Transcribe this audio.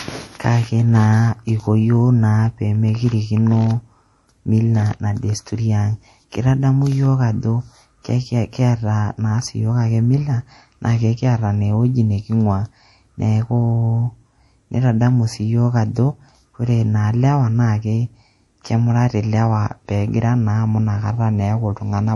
Kaake naa iko iyiok naa pee mekirikino mila na desturi aang'. Kitadamu iyiok ajo kiata naa siyook ake mila naake kiyata naa ewueji neking'ua. Neeku nitadamu sii iyiok ajo kore naa lewa kemurati lewa peegira naa amu inakata eeku iltung'anak